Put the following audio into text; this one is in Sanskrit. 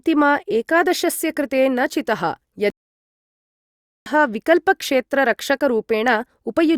अन्तिम एकादशस्य कृते न चितः, विकल्प क्षेत्ररक्षकरूपेण